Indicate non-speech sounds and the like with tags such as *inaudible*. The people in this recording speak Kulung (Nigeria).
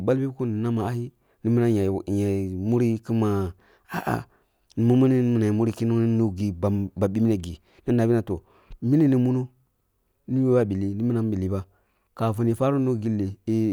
balbikun nama ai ni minam *hesitation* muri nina ya nuh ba bipngu na nabi na toh, mini ni muno niyi yoh ya billi ni munam billi ba, kafini ka fari nugilli